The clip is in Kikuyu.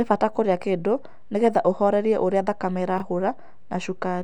bata kũrĩa kĩndũ nĩgetha ũhorerĩe ũrĩa thakame ĩrahũra na cukari